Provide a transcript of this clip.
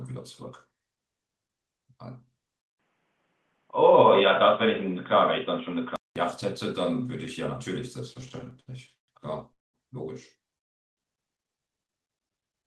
und wieder zurück. An. Oh ja, das, wenn ich, ein- klar, wenn ich dann schon eine kleine Yacht hätte, dann würde ich ja natürlich, selbstverständlich. Klar, logisch.